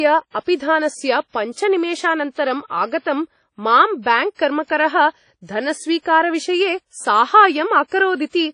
अपिधानस्य पञ्च निमेषानन्तरम् आगतं मां ब्याङ्क् कर्मकरः धनस्वीकारविषये साहाय्यम् अकरोदिति